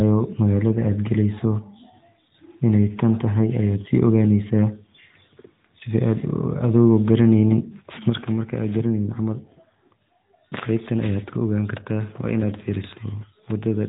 Waayo magaalada aad geleyso inay tan tahay ayaad si ogaaneysaa. Si aad adoo garanaynin marka markaa garanayn camal. Qaybta aan aad ku ogaan kartaa waa inaad fiiriso wadada